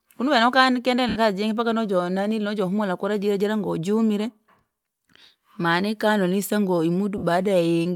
kunu venokani kenderea kazi jingi mpaka nojonaniliu najohumula kura jii jira ngoo jumire, manika nurise ngoo imudu baada ya- yingi